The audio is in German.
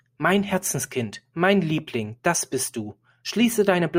Mein Herzenskind, mein Liebling, das bist du, schließe deine